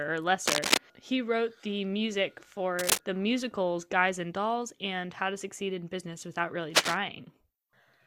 or Lesser. He wrote the music for the musicals Guys and Dolls and How to Succeed in Business Without Really Trying.